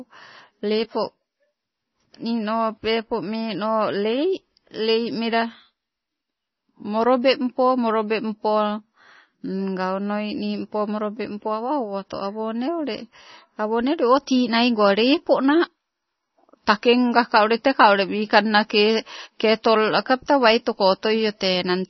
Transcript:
leppo niino leppo menoo lae. Lae melaa morobempo awe owalatu, awo nee ulle tiinai go ule leponna, takenga teka ule wikangna ketoi agapetae waitoko otoio tee enang